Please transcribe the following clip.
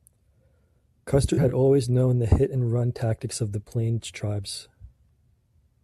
Custer had always known the hit and run tactics of the plains tribes.